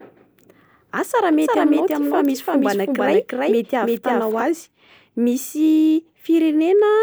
Asa raha mety aminao ity fa misy fomba anakiray mety ahavitanao azy. Misy firenena